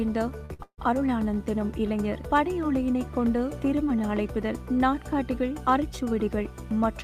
சேர்ந்த அருளானந்தனும் இளைஞர் படையோலையினை கொண்டு திருமண அழைப்புதல் நாட்காட்டிகள் அரைச்சுவடிகள் மற்றும்